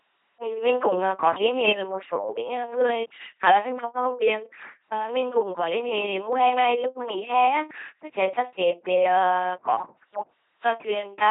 Ừ, mình cũng à, có liên hệ với một số cái ờ, người khá là thân công trong công việc Ờ, mình cũng có liên hệ để mùa hè này lúc mà nghỉ hè á, sẽ sắp xếp để ờ, có một cuộc trò chuyện trao